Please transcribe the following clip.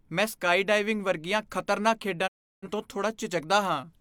ਮੈਂ ਸਕਾਈਡਾਈਵਿੰਗ ਵਰਗੀਆਂ ਖ਼ਤਰਨਾਕ ਖੇਡਾਂ ਤੋਂ ਥੋੜ੍ਹਾ ਝਿਜਕਦਾ ਹਾਂ।